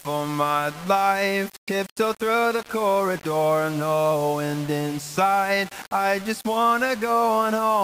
for my life. Tiptoe through the corridor, no end inside. I just wanna go on home,